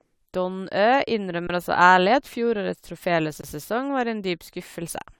Don Ø innrømmer også ærlig at fjorårets troféløse sesong var en dyp skuffelse.